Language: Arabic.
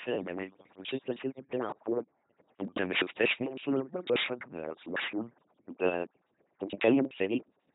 الفرق الجماعي مانشستر سيتي بتلعب كوره انت ما شفتهاش من 2014 آه، في برشلونه انت انت بتتكلم فريق